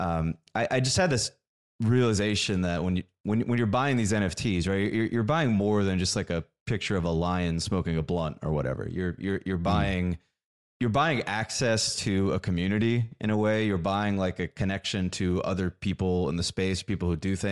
um, I, I just had this realization that when you when when you're buying these NFTs, right, you're, you're buying more than just like a picture of a lion smoking a blunt or whatever. You're you're you're mm. buying mm. you're buying access to a community in a way. You're buying like a connection to other people in the space, people who do